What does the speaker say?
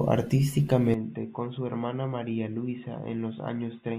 artísticamente con su hermana María Luisa en los años